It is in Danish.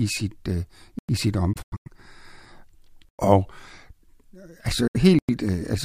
sit, øh, i sit omfang. Og øh, altså helt, øh, altså,